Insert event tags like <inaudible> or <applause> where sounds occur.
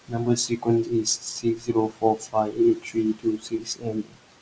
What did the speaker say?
Number sequence IS six Zero four five eight three two six M and <noise>